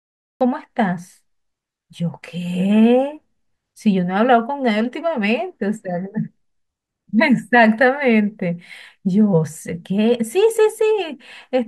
mensaje, ¿cómo estás? Yo, ¿qué? Si yo no he hablado con nadie últimamente, o sea, exactamente. Yo sé que, sí, sí, sí,